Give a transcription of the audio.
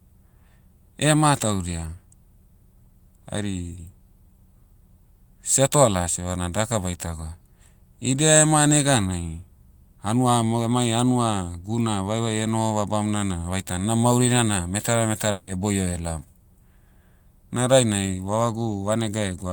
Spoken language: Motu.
ema taudia, hari, settlers evana daka baitagwa, idia ema neganai, hanua amo emai hanua, guna vaevae nohova bamona na vaitan na maurina na metara metara boio laom. Na dainai vavagu vanegai egwa